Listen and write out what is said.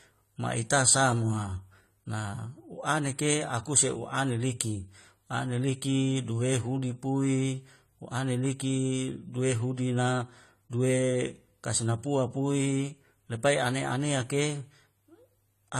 maita sa muha na wa ane ke akuse u'ane liki u'ane liki duwe hudi pui wa ane liki duwe hudi na duwe kasnapua pui lepai ane anea ke